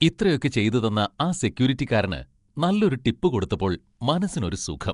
ഇത്രയൊക്കെ ചെയ്തുതന്ന ആ സെക്ക്യൂരിറ്റിക്കാരന് നല്ലൊരു ടിപ്പ് കൊടുത്തപ്പോൾ മനസ്സിനൊരു സുഖം.